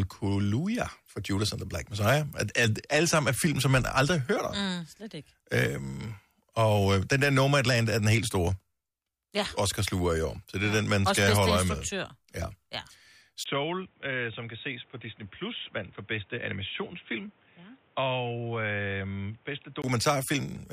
Kaluuya for Judas and the Black Messiah. At, at alle sammen er film, som man aldrig har hørt om. Mm, slet ikke. Øhm, og øh, den der Nomadland er den helt store. Ja. Oscar sluger i år. Så det er den, man skal holde øje med. Ja. ja. Soul, øh, som kan ses på Disney+, Plus, vandt for bedste animationsfilm. Ja. Og øh, bedste dokumentarfilm,